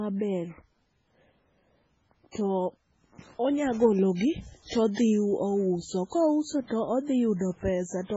maber, to onya gologi, todhi ouso. Kouso to odhi yudo pesa, to